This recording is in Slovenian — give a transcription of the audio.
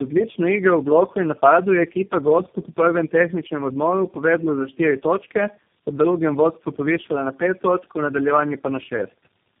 odlično igro v bloku in napadu je ekipa gostov po prvem tehničnem odmoru povedla za štiri točke, ob drugem vodstvo povišala na pet točk, v nadaljevanju pa na šest.